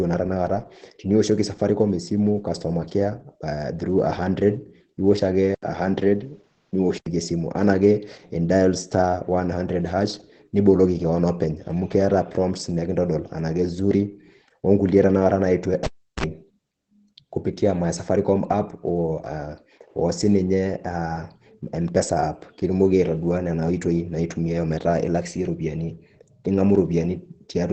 naa tenakata. Teniwoshoki safaricom esimu customer care ah through 100 iwosh ake 100 niwoshoki esimu . Enake i dial *100#] niboloki kewon openy amu keeta prompts nikitodol enake , zuri okulie tenakata naaetuu eh online kupitia my safaricom app oo sininye ah mpesa app pitumoki atodua nena oitoi naitumiae pee ilak siiyie iropiyani ningamu iropiyani tiatua